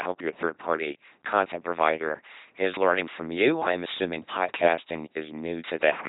I hope your third party content provider is learning from you. I'm assuming podcasting is new to them.